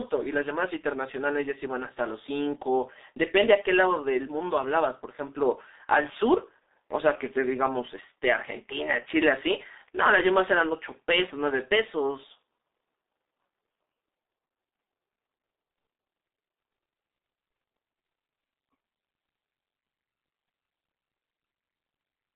y las llamadas internacionales ya se iban hasta los cinco, depende a qué lado del mundo hablabas, por ejemplo, al sur, o sea, que te digamos, este, Argentina, Chile, así, no, las llamadas eran ocho pesos, nueve pesos.